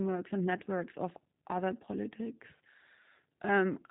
and networks of other politics? Um, I'm